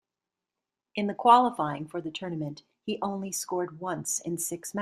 In the qualifying for the tournament, he only scored once in six